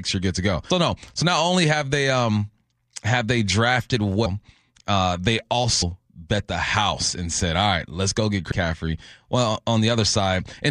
you're good to go. So no. So not only have they um have they drafted well uh, they also bet the house and said, all right, let's go get McCaffrey. Well, on the other side, and